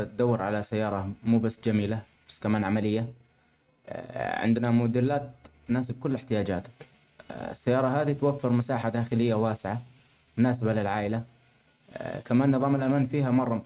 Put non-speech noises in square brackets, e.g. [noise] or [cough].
تدور علي سيارة مو بس جميلة بس كمان عملية [hesitation] عندنا موديلات تناسب كل إحتياجاتك ، [hesitation] السيارة هادي توفر مساحة داخلية واسعة مناسبة للعائلة [hesitation] كمان نظام الأمان فيها مرة